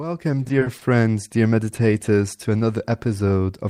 Welcome, dear friends, dear meditators, to another episode of